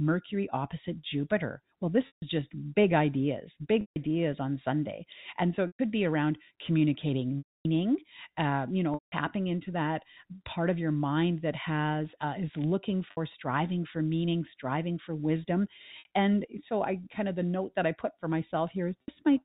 Mercury opposite Jupiter. Well, this just big ideas, big ideas on Sunday. And so it could be around communicating meaning, uh, you know, tapping into that part of your mind that has, uh, is looking for, striving for meaning, striving for wisdom. And so I kind of the note that I put for myself here is this might